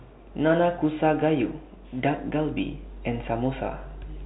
Nanakusa Gayu Dak Galbi and Samosa